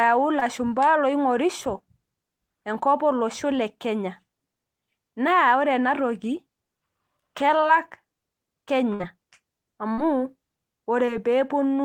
lau lashumpa loing'orisho, enkop olosho le Kenya. Naa ore enatoki, kelak Kenya. Amu, ore peeponu